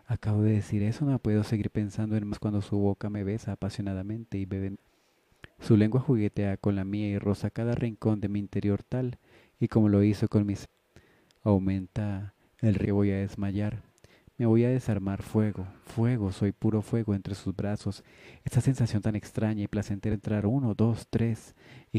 Acabo de decir eso, no puedo seguir pensando en más cuando su boca me besa apasionadamente y bebe Su lengua juguetea con la mía y roza cada rincón de mi interior tal y como lo hizo con mi Aumenta el ritmo que voy a desmayar. Me voy a desarmar fuego, fuego, soy puro fuego entre sus brazos. Esta sensación tan extraña y placentera concentrar uno, dos, tres, y